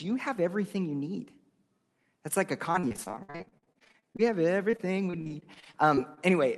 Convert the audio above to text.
you have everything you need. That's like a Kanye song, right? We have everything we need. Um, anyway,